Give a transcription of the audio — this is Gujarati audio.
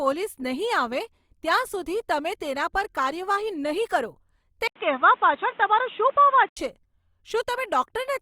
પોલીસ નહીં આવે ત્યાં સુધી તમે તેના પર કાર્યવાહી નહીં કરો તે કહેવા પાછળ તમારો શું ભાવાર્થ છે? શું તમે ડૉક્ટર